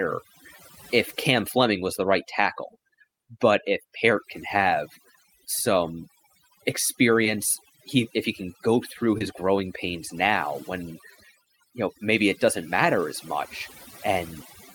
if Cam Fleming was the right tackle, but if Parrot can have some experience, he if he can go through his growing pains now when you know maybe it doesn't matter as much and